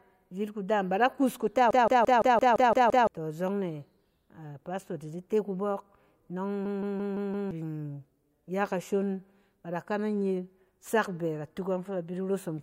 Vit kudaam, ba da kus kuta tↄ azↄng ne a pastor da di te kubↄk nↄng bin ya kashon ada kane nye sak bɛ atut e ↄng fɛ abi